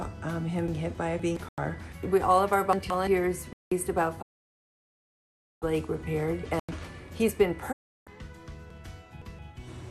um, him being hit by a car. We, all of our volunteers raised about leg repaired, and he's been perfect.